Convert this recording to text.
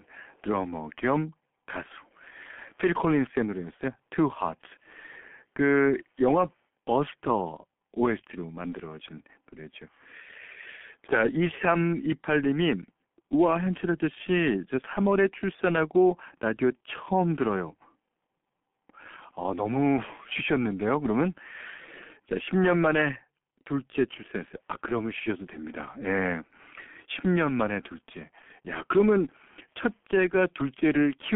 드러머 겸 가수 필 콜린스의 노래였어요. Too Hot. 그 영화 버스터 OST로 만들어진 노래죠. 자, 2328님이 우와 현철 아저씨 저 3월에 출산하고 라디오 처음 들어요. 아, 너무 쉬셨는데요. 그러면 자, 10년 만에 둘째 출산했어요. 아, 그러면 쉬셔도 됩니다. 예. 10년 만에 둘째. 야, 그러면 첫째가 둘째를